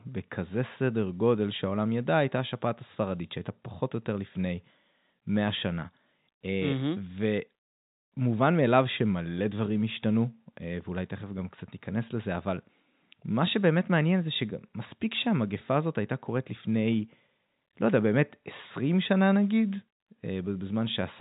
בכזה סדר גודל שהעולם ידע הייתה השפעת הספרדית, שהייתה פחות או יותר לפני 100 שנה. Mm-hmm. ומובן מאליו שמלא דברים השתנו אה, ואולי תכף גם קצת ניכנס לזה, אבל מה שבאמת מעניין זה שמספיק שהמגפה הזאת הייתה קורית לפני, לא יודע, באמת 20 שנה נגיד, אה, בזמן שהסארס